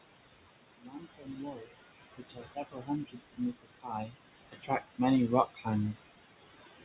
The limestone walls, which are several hundreds of metres high, attract many rock climbers.